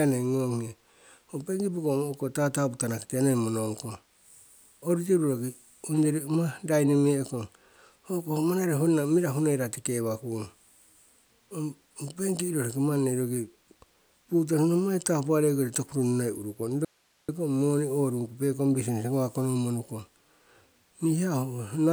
noi ngonghe, ho benki pokong tatapu tanakite noi monongkong. Orutiru roki ongyori amah raini me'kong, ongho monare honna mirahu noi ratikewakung, ong benki iro roki manni roki nommai tapuwarei koring tokunoi, roki ong moni orungku pekong business ngawakong monukong. Ni hiya ho